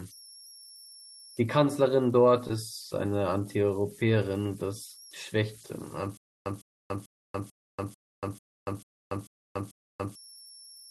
Die Kanzlerin dort ist eine Antieuropäerin und das schwächt ähm, einfach